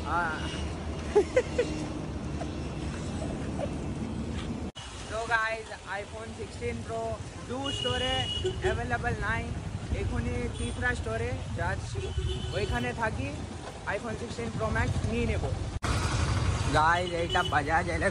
hello guys iPhone sixteen pro two store available नाइन एखी तीसरा स्टोर जाने थकी आईफोन सिक्सटीन प्रो मैक्स नहीं नेब गाइस बजाज